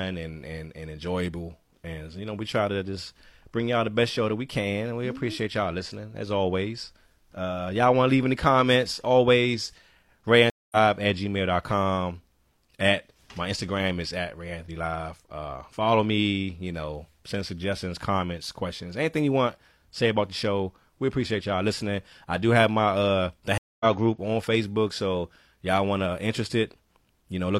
and and and enjoyable. And you know, we try to just bring y'all the best show that we can and we mm-hmm. appreciate y'all listening as always. Uh y'all want to leave any comments always Ray Anthony Live at gmail.com. At my Instagram is at Ray Anthony Live. Uh follow me, you know, send suggestions, comments, questions, anything you want say about the show. We appreciate y'all listening. I do have my uh the Hangout group on Facebook, so y'all wanna interested, you know, look